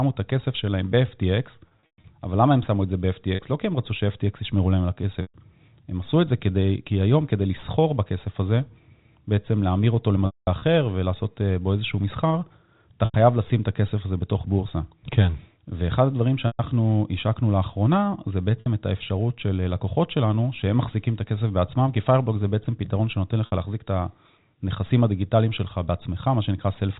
את הכסף שלהם ב-FTX, אבל למה הם שמו את זה ב-FTX? לא כי הם רצו ש-FTX ישמרו להם על הכסף. הם עשו את זה כדי, כי היום כדי לסחור בכסף הזה, בעצם להמיר אותו למטבע אחר ולעשות אה, בו איזשהו מסחר, אתה חייב לשים את הכסף הזה בתוך בורסה. כן. ואחד הדברים שאנחנו השקנו לאחרונה, זה בעצם את האפשרות של אה, לקוחות שלנו, שהם מחזיקים את הכסף בעצמם, כי פיירבלוג זה בעצם פתרון שנותן לך להחזיק את הנכסים הדיגיטליים שלך בעצמך, מה שנקרא